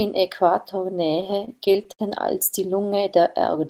in Äquatornähe gelten als die Lunge der Erde.